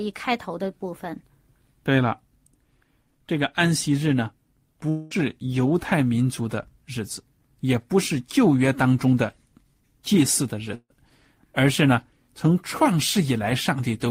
一开头的部分。对了。这个安息日呢，不是犹太民族的日子，也不是旧约当中的祭祀的日而是呢，从创世以来，上帝都